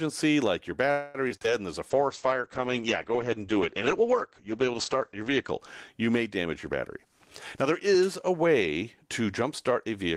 emergency, like your battery's dead and there's a forest fire coming, yeah, go ahead and do it, and it will work. You'll be able to start your vehicle. You may damage your battery. Now, there is a way to jumpstart a vehicle